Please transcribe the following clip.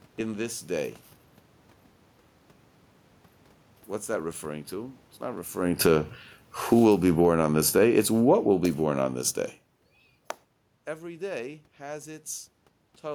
in this day. What's that referring to? It's not referring to who will be born on this day, it's what will be born on this day. Every day has its